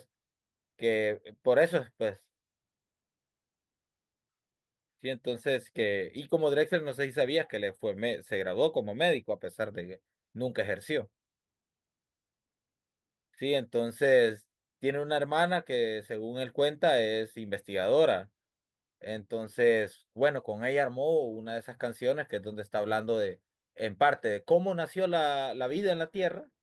Que por eso, pues. Sí, entonces que, y como Drexler, no sé si sabías que le fue, me- se graduó como médico a pesar de que nunca ejerció. Sí, entonces tiene una hermana que según él cuenta es investigadora. Entonces, bueno, con ella armó una de esas canciones que es donde está hablando de, en parte, de cómo nació la, la vida en la Tierra,